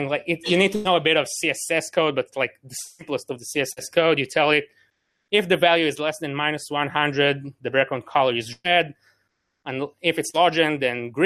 like it, you need to know a bit of CSS code, but like the simplest of the CSS code, you tell it if the value is less than minus 100, the background color is red, and if it's larger than